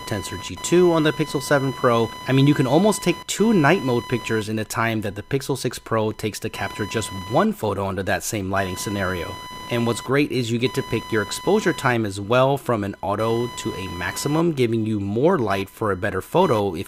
Tensor G2 on the Pixel 7 Pro. I mean, you can almost take two night mode pictures in the time that the Pixel 6 Pro takes to capture just one photo under that same lighting scenario. And what's great is you get to pick your exposure time as well from an auto to a maximum, giving you more light for a better photo if